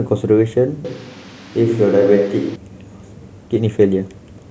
consideration if you are diabetic kidney failure